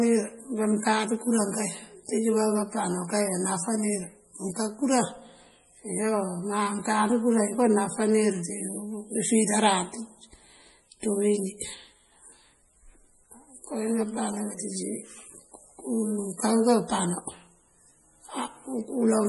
báam káaţ kuraŋ kay mëënţíj bá kápano kay anáfánir. Mëënká kuraŋ iyo, ma mëënkáaţ kuraŋ yoko náfánir ţí ufíiţaran ţí bíwín nji. Kon pëëmpano iţíji, mëënkáan kápano uloŋ